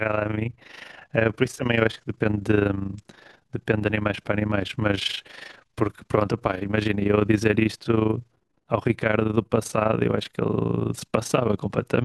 agarrada a mim. Eh, por isso também eu acho que depende de, depende de animais para animais, mas porque pronto, pá, imagina eu dizer isto ao Ricardo do passado, eu acho que ele se passava completamente.